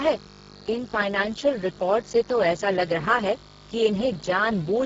है! इन financial record से तो ऐसा लग रहा है कि इन्हें जानबूझकर